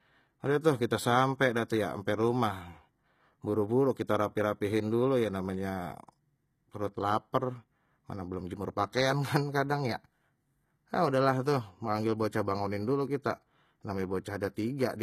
udah tuh kita sampe dah tu ya sampe rumah buru-buru kita rapi-rapihin dulu ya namanya perut lapar mana belum jemur pakaian kan kadang ya ah udahlah, tuh manggil bocah bangunin dulu kita sambil bocah ada tiga di